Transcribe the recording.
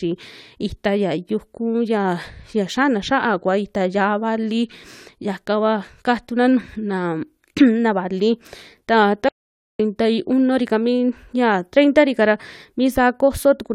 chi ita ya yuku, yaa ya yiana xa'a kua itaa ya'a vali yaka vua katuna nuju naa na vali ta takuva treinta y uno'ri ka, mii ya treinta'ri kara misaa koso tukuna